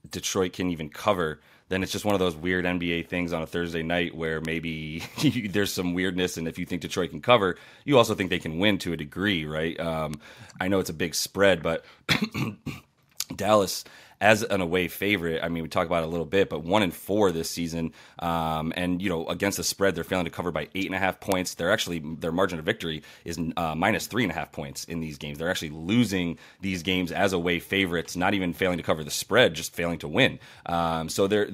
Detroit can even cover, then it's just one of those weird NBA things on a Thursday night where maybe there's some weirdness. And if you think Detroit can cover, you also think they can win to a degree, right? Um, I know it's a big spread, but Dallas as an away favorite. I mean, we talk about it a little bit, but one and four this season, um, and you know against the spread, they're failing to cover by eight and a half points. They're actually their margin of victory is uh, minus three and a half points in these games. They're actually losing these games as away favorites, not even failing to cover the spread, just failing to win. Um, so they're